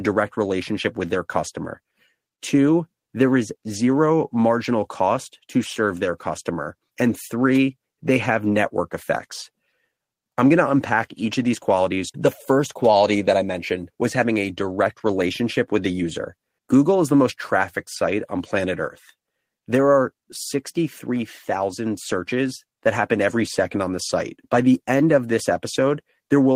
direct relationship with their customer. Two, there is zero marginal cost to serve their customer. And three, they have network effects. I'm going to unpack each of these qualities. The first quality that I mentioned was having a direct relationship with the user. Google is the most trafficked site on planet Earth. There are 63,000 searches that happen every second on the site. By the end of this episode, there will